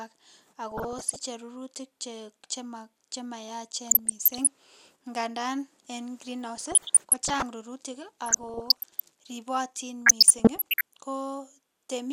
ako siche rurutik che mayachen mising, ngandan en greenhouse ii ko chang rurutik ii ako ribotin mising ii, ko temik